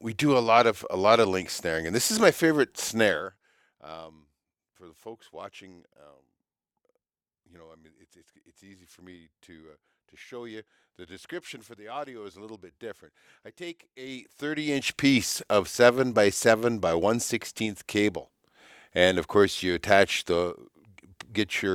we do a lot of a lot of lynx snaring, and this is my favorite snare um, for the folks watching. Um, you know, I mean, it's it's it's easy for me to uh, to show you. The description for the audio is a little bit different. I take a 30-inch piece of seven by seven by one sixteenth cable, and of course you attach the get your